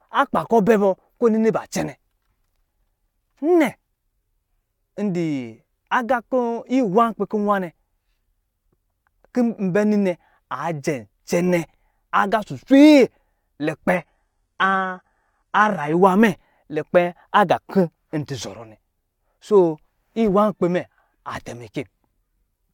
akpa kɔ̄ bɛ bɔ kɔ̄ ɔ nini ba cɛnɛ. Nnɛ, n di aga kɔ̄ iwǎ nkpǐ kɔ̄ n wǎ nɛ, kɔ̌ n bɛ ni nɛ, an jɛm cɛnɛ aga suswe lukpɛ an anrayuwa mɛ lukpɛ agǎ kɔ̌ n di zɔrɔ nɛ. soo iwǎ nkpî mɛ a tɛmɛkɛm.